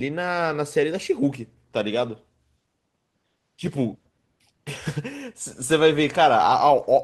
na, na série da She-Hulk, tá ligado? Tipo, você vai ver, cara, a- a-